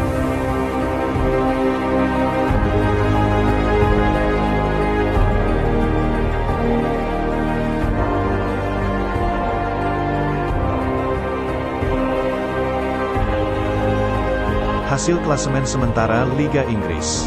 Hasil klasemen sementara Liga Inggris.